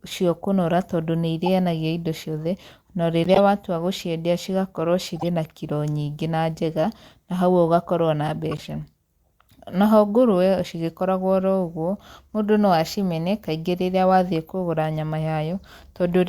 kũnora tondũ nĩ irienagia indo ciothe ona rĩria watua gũciendia cigakũrwo ciri na kiro nyige na njega, na hau ũgakorwo na mbeca. Naho cigĩkoragwo oro ũguo, mũndũ no acimene kaingĩ rĩrĩa wathĩi kũgũra nyama yayo tondũ